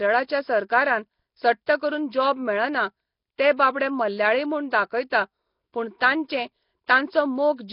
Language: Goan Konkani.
केरळाच्या सरकारान सट्ट करून जॉब मेळना ते बाबडे मल्याळी म्हूण दाखयता पूण तांचें तांचो मोग